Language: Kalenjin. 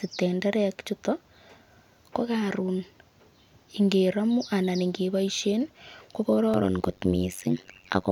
tenderechuto ko karon ngeromu anan ngeboisheni ko kororon mising ako